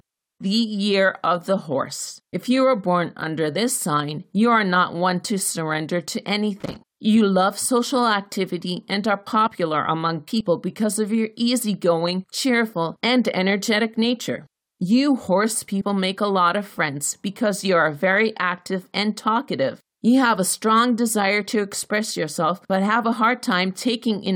the year of the horse. If you were born under this sign, you are not one to surrender to anything. You love social activity and are popular among people because of your easygoing, cheerful, and energetic nature. You horse people make a lot of friends because you are very active and talkative. You have a strong desire to express yourself but have a hard time taking in